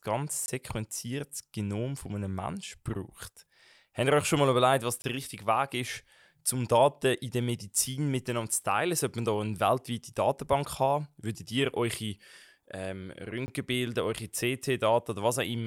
ganz sequenziertes Genom von einem Menschen braucht? Habt ihr euch schon mal überlegt, was der richtige Weg ist, um Daten in der Medizin miteinander zu teilen? Sollte man da eine weltweite Datenbank haben? Würdet ihr eure ähm, Röntgenbilder, eure CT-Daten oder was auch immer